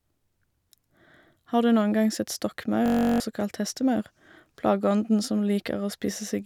Har du noen gang sett stokkmaur, også kalt hestemaur, plageånden som liker å spise seg